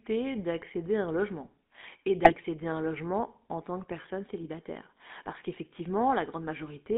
d'accéder à un logement et d'accéder à un logement en tant que personne célibataire. Parce qu'effectivement, la grande majorité,